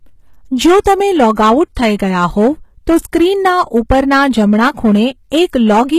જો તમે log out થઈ ગયા હોવ તો સ્ક્રીનના ઉપરના જમણા ખૂણે એક લૉગિન